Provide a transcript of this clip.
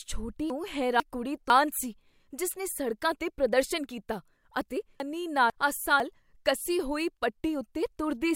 ਛੋਟੀ ਕੁੜੀ ਤੋਂ ਹੈਰਾਨ ਸੀ ਜਿਸ ਨੇ ਸੜਕਾਂ 'ਤੇ ਪ੍ਰਦਰਸ਼ਨ ਕੀਤਾ ਅਤੇ ਆਸਾਨੀ ਨਾਲ ਕੱਸੀ ਹੋਈ ਪੱਟੀ ਉੱਤੇ ਤੁਰਦੀ